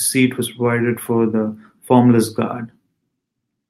seat was provided for the Formless God.